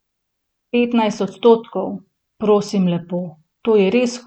Petnajst odstotkov, prosim lepo, to je res